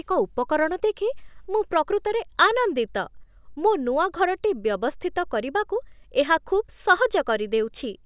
ଉପକରଣ ଦେଖି ମୁଁ ପ୍ରକୃତରେ ଆନନ୍ଦିତ। ମୋ ନୂଆ ଘରଟି ବ୍ୟବସ୍ଥିତ କରିବାକୁ ଏହା ଖୁବ୍ ସହଜ କରିଦେଉଛି।